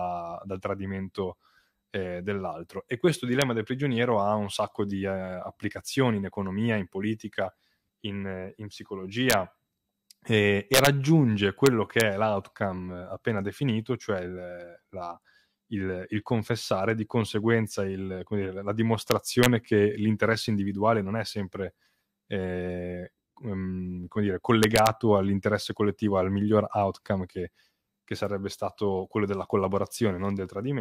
dalla, dal tradimento eh, dell'altro. E questo dilemma del prigioniero ha un sacco di eh, applicazioni in economia, in politica, in, eh, in psicologia e raggiunge quello che è l'outcome appena definito, cioè il, la, il, il, confessare, di conseguenza il, dire, la dimostrazione che l'interesse individuale non è sempre eh, um, come dire, collegato all'interesse collettivo, al miglior outcome che, che sarebbe stato quello della collaborazione, non del